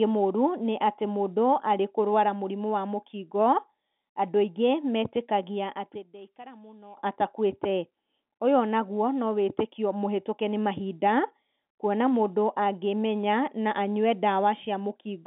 mũru nĩ atĩ mũndũ arĩ kũrwara mũrimũ wa mũkingo andũ aingĩ metĩkagia atĩ ndaikara mũno atakuĩte. Ũyũ naguo nĩ wĩtĩkio mũhetũke nĩ mahinda kuona mũndũ angĩĩmenya na anyue ndawa cia mũkingo